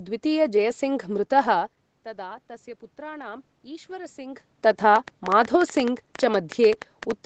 द्वितीय जयसिङ्घ् मृतः, तदा तस्य पुत्राणां ईश्वरीसिङ्घ् तथा माधोसिङ्घ् च मध्ये